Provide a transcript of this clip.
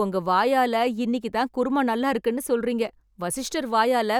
உங்க வாயால இன்னிக்குதான் குருமா நல்லாருக்குன்னு சொல்றீங்க. வசிஷ்டர் வாயால